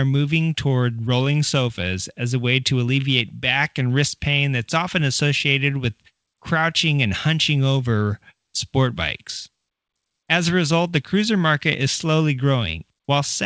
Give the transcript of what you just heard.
moving toward rolling sofas as a way to alleviate back and wrist pain that's often associated with crouching and hunching over sport bikes. As a result, the cruiser market is slowly growing, while